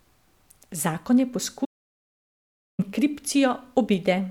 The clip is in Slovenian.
Zakon je poskus, enkripcijo obide.